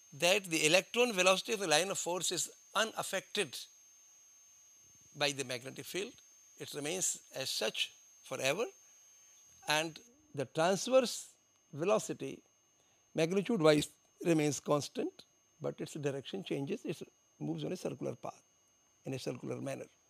that the electron velocity of the line of force is unaffected by the magnetic field. It remains as such forever and the transverse velocity magnitude wise remains constant, but its direction changes, it moves on a circular path in a circular manner.